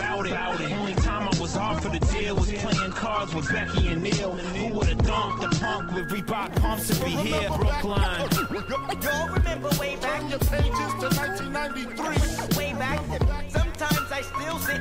about it. Only time I was off for the deal was playing cards with Becky and Neil. Who would've thunk the punk with Reebok pumps to be here? Brookline. Y'all remember way back. Turn your pages to 1993. Way back. then. Sometimes I still sit